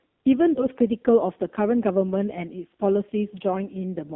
even those critical of the current government and its policies joined in the